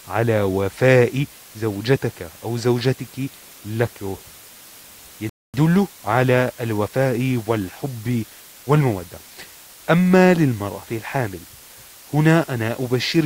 على وفاء زوجتك أو زوجتك لك يدل على الوفاء والحب والمودة أما للمرأة الحامل هنا أنا أبشرك